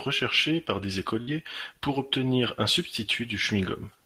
recherché par des écoliers pour obtenir un substitut du chewing-gum.